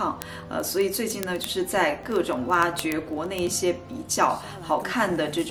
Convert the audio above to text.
趟。呃，所以最近呢，就是在各种挖掘国内一些比较好看的这